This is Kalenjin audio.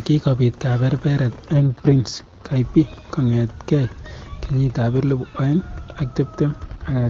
kikobit kaberberet eng prince Kaybee kongetkei kenyit ab elibu aeng ak tiptem.